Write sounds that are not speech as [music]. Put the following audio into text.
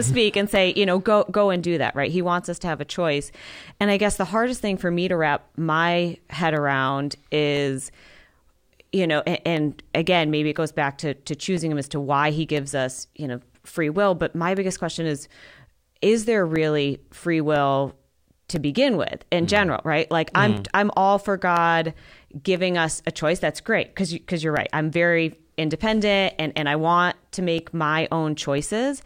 [laughs] speak, and say, you know, go go and do that, right? He wants us to have a choice. And I guess the hardest thing for me to wrap my head around is you know, and, and again, maybe it goes back to, to choosing him as to why he gives us, you know, free will. But my biggest question is, is there really free will to begin with in mm. general, right? Like mm. I'm, I'm all for God giving us a choice. That's great. Cause you, cause you're right. I'm very independent and, and I want to make my own choices,